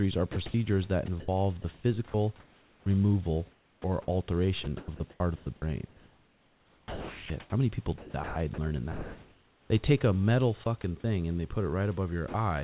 are procedures that involve the physical removal or alteration of the part of the brain. Holy shit, how many people died learning that? They take a metal fucking thing and they put it right above your eye